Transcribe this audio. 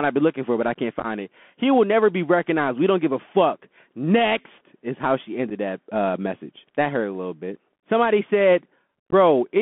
I've been looking for, but I can't find it. He will never be recognized. We don't give a fuck. Next is how she ended that uh, message. That hurt a little bit. Somebody said, Bro,